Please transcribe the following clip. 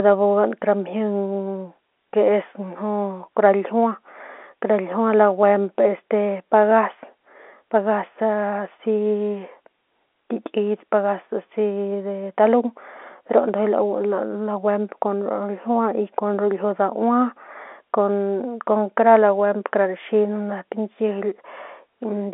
dabugan kara mjing que es nju kara ljiua laguep pagas pagas asi ki kiyet pagas asi de talung ru ndujuy laguep ru ljiua kun ljiu daua con kara laguemp kara raxi nep ñkijily